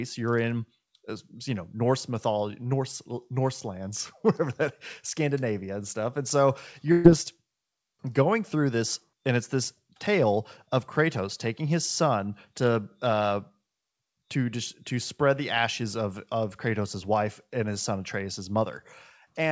You're in you know Norse mythology, Norse Norse lands, whatever that Scandinavia and stuff. And so you're just going through this and it's this tale of Kratos taking his son to uh, to just to spread the ashes of of Kratos' wife and his son Atreus' mother,